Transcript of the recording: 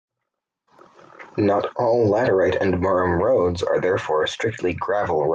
Not all laterite and murram roads are therefore strictly gravel